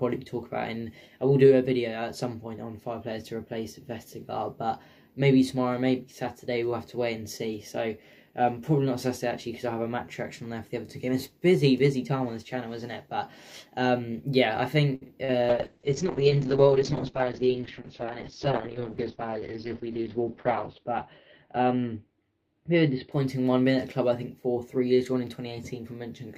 probably talk about, it. and I will do a video at some point on five players to replace Vestergaard, but maybe tomorrow, maybe Saturday, we'll have to wait and see. So. Um, probably not Saturday actually because I have a match reaction there for the other two games. It's busy, busy time on this channel, isn't it? But um, yeah, I think uh, it's not the end of the world. It's not as bad as the Ings transfer, and it certainly won't be as bad as if we lose Ward Prowse. But um, bit of a disappointing one. minute club, I think, for three years, in 2018 from Mönchengladbach